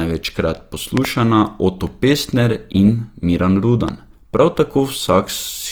največkrat poslušana Oto Pestner in Miran Rudan, prav tako vsak s